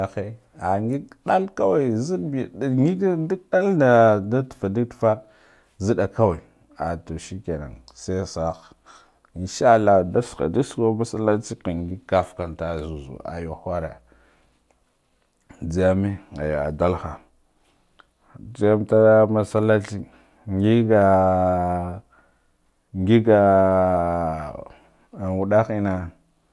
ah ngig ɗal kalwai ziɗbi ngig dik ɗalda datifa du tifa zaid a kawa adoh shikenan se saha in sha allah da sukwa da sukwa mas alachika ngig kaf kan da zuzuwa ayo whara zhigame aya a dalha ghig m da masalachi ngiga ngiga au wudah ina